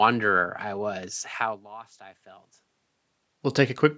wanderer I was, how lost I felt. We'll take a quick